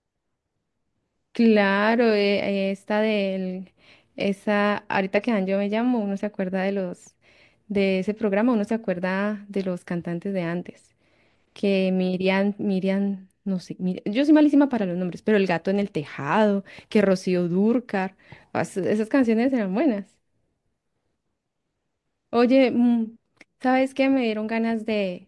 claro, eh, eh, esta del, esa, ahorita que dan yo me llamo, uno se acuerda de los, de ese programa, uno se acuerda de los cantantes de antes. que Miriam, Miriam, no sé, Mir- yo soy malísima para los nombres, pero El gato en el tejado, que Rocío Dúrcar, as- esas canciones eran buenas. Oye, mm, ¿sabes qué? Me dieron ganas de